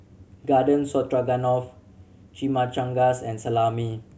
Garden Stroganoff Chimichangas and Salami